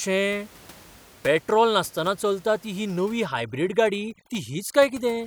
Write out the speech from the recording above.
अशें! पेट्रोल नासतना चलता ती नवी हायब्रीड गाडी ती हीच काय कितें?